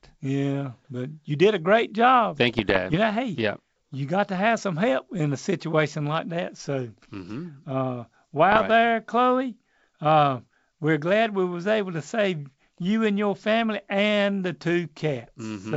Yeah, but you did a great job. Thank you, Dad. You know, hey, yeah. you got to have some help in a situation like that. So, mm-hmm. uh, while right. there, Chloe, uh, we're glad we was able to save you and your family and the two cats. Mm-hmm.